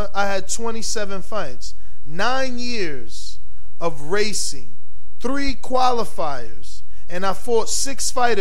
I had 27 fights, nine years of racing, three qualifiers, and I fought six fighters